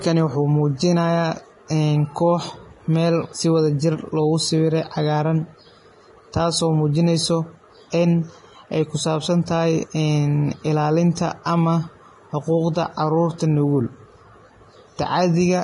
wuxuu muujinayaa koox si wadajir looga sawiray cagaaran, taas oo muujinayso in ay ku saabsan tahay ilaalinta ama xuquuqda ilmaha nugul, tacaddiga